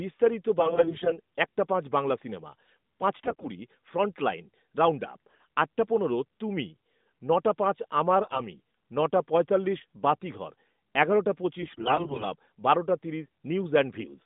বিস্তারিত বাংলাভিশন একটা পাঁচ বাংলা সিনেমা পাঁচটা কুড়ি ফ্রন্ট লাইন রাউন্ডআপ আটটা পনেরো তুমি নটা পাঁচ আমার আমি নটা পঁয়তাল্লিশ বাতিঘর এগারোটা পঁচিশ লাল গোলাপ বারোটা তিরিশ নিউজ অ্যান্ড ভিউজ